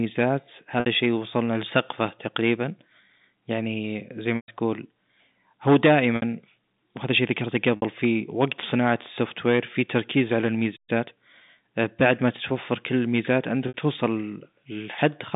الميزات هذا شيء وصلنا لسقفه تقريبا يعني زي ما تقول هو دائما وهذا شيء ذكرته قبل في وقت صناعه السوفت وير في تركيز على الميزات بعد ما تتوفر كل الميزات انت بتوصل لحد